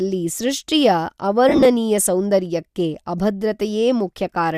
ಸೃಷ್ಟಿಯ ಅವರ್ಣನೀಯ ಸೌಂದರ್ಯಕ್ಕೆ ಅಭದ್ರತೆಯೇ ಮುಖ್ಯ ಕಾರಣ.